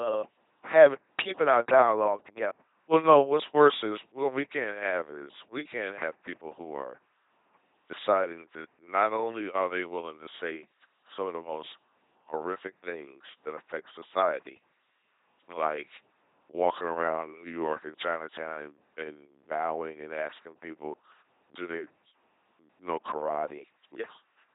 of having keeping our dialogue together. Well, no. What's worse is what we can't have is we can't have people who are deciding that not only are they willing to say some of the most horrific things that affect society, like walking around New York and Chinatown and, and bowing and asking people, do they know karate? Yes.